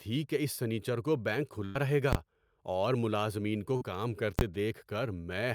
تھی کہ اس سنیچر کو بینک کھلا رہے گا اور ملازمین کو کام کرتے دیکھ کر میں